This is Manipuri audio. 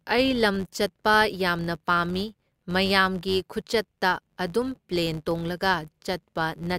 ꯑꯩ ꯂꯝ ꯆꯠꯄ ꯌꯥꯝꯅ ꯄꯥꯝꯃꯤ꯫ ꯃꯌꯥꯝꯒꯤ ꯈꯨꯆꯠꯇ ꯑꯗꯨꯝ ꯄ꯭ꯂꯦꯟ ꯇꯣꯡꯂꯒ ꯆꯠꯄ